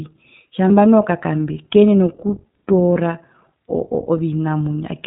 tjamba noho okakambe keenena okutoora ovinamwinyo